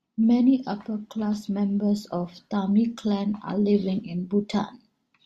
Many upper class members of Thami clan are living in Bhutan.